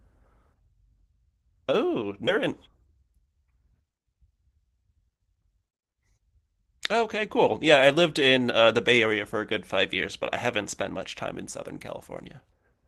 Oh, Where in? Okay, cool. Yeah, I lived in uh, the Bay Area for a good five years, but I haven't spent much time in Southern California.